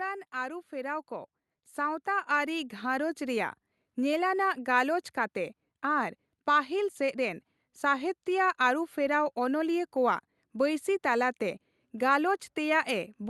ᱨᱚᱲᱟᱱ ᱟᱹᱨᱩᱯᱷᱮᱨᱟᱣ ᱠᱚ ᱥᱟᱣᱛᱟ ᱟᱹᱨᱤ ᱜᱷᱟᱸᱨᱚᱡᱽ ᱨᱮᱭᱟᱜ ᱧᱮᱞᱟᱱᱟᱜ ᱜᱟᱞᱚᱪ ᱠᱟᱛᱮ ᱟᱨ ᱯᱟᱹᱦᱤᱞᱥᱮᱪ ᱨᱮᱱ ᱥᱟᱣᱦᱮᱛᱤᱭᱟᱹ ᱟᱹᱨᱩᱯᱷᱮᱨᱟᱣ ᱚᱱᱚᱞᱤᱭᱟᱹ ᱠᱚᱣᱟᱜ ᱵᱟᱹᱭᱥᱤᱼᱛᱟᱞᱟᱛᱮ ᱜᱟᱞᱚᱪ ᱛᱮᱭᱟᱜ ᱮ